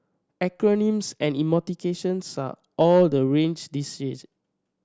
acronyms and emoticons are all the rage these